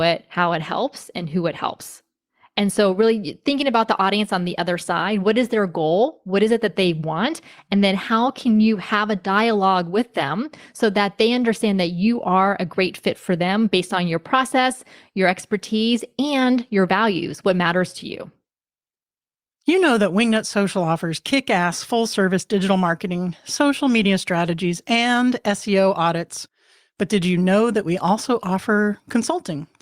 it, how it helps, and who it helps. And so, really thinking about the audience on the other side what is their goal? What is it that they want? And then, how can you have a dialogue with them so that they understand that you are a great fit for them based on your process, your expertise, and your values, what matters to you? You know that Wingnut Social offers kick ass full service digital marketing, social media strategies, and SEO audits but did you know that we also offer consulting?